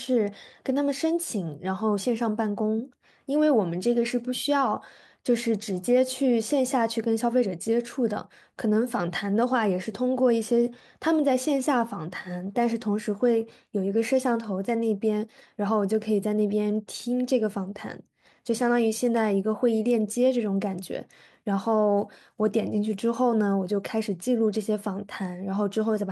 是跟他们申请，然后线上办公。因为我们这个是不需要，就是直接去线下去跟消费者接触的，可能访谈的话也是通过一些他们在线下访谈，但是同时会有一个摄像头在那边，然后我就可以在那边听这个访谈，就相当于现在一个会议链接这种感觉。然后我点进去之后呢，我就开始记录这些访谈，然后之后再把